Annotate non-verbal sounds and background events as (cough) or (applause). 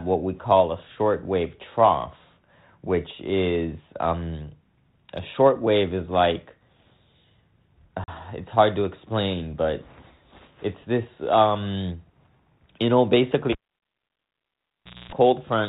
what we call a shortwave trough, which is um, a shortwave is like uh, (sighs) it's hard to explain, but it's this um, it'll basically cold front,